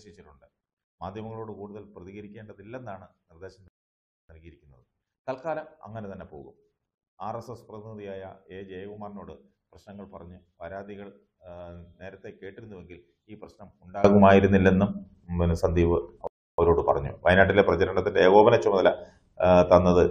നിർദ്ദേശിച്ചിട്ടുണ്ട് മാധ്യമങ്ങളോട് കൂടുതൽ പ്രതികരിക്കേണ്ടതില്ലെന്നാണ് നിർദ്ദേശം നൽകിയിരിക്കുന്നത് തൽക്കാലം അങ്ങനെ തന്നെ പോകും ആർ എസ് എസ് പ്രതിനിധിയായ എ ജയകുമാറിനോട് പ്രശ്നങ്ങൾ പറഞ്ഞ് പരാതികൾ നേരത്തെ കേട്ടിരുന്നുവെങ്കിൽ ഈ പ്രശ്നം ഉണ്ടാകുമായിരുന്നില്ലെന്നും പിന്നെ സന്ദീപ് അവരോട് പറഞ്ഞു വയനാട്ടിലെ പ്രചരണത്തിൻ്റെ ഏകോപന ചുമതല തന്നത്